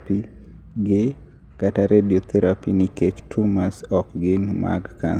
gi/kata radiotherapy nikech tumors okgin mag